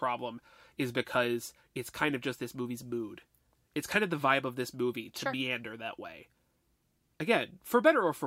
problem is because it's kind of just this movie's mood. It's kind of the vibe of this movie to sure. meander that way. Again, for better or for